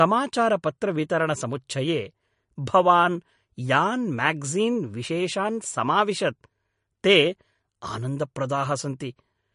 समाचारपत्रवितरणसमुच्चये भवान् यान् म्यागज़ीन् विशेषान् समाविशत् ते आनन्दप्रदाः सन्ति